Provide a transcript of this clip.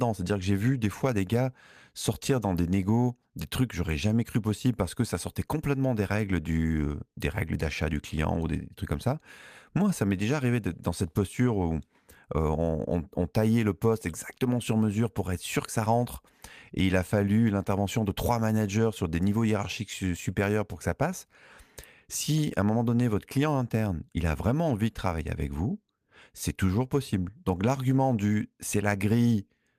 C'est-à-dire que j'ai vu des fois des gars sortir dans des négos des trucs que j'aurais jamais cru possible parce que ça sortait complètement des règles du, euh, des règles d'achat du client ou des, trucs comme ça. Moi, ça m'est déjà arrivé dans cette posture où euh, on, taillait le poste exactement sur mesure pour être sûr que ça rentre. Et il a fallu l'intervention de trois managers sur des niveaux hiérarchiques supérieurs pour que ça passe. Si à un moment donné, votre client interne, il a vraiment envie de travailler avec vous, c'est toujours possible. Donc l'argument du c'est la grille,